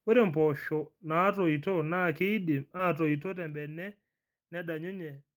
Ore mpoosho naatoito NAA kidim atototi tebene nedanyunye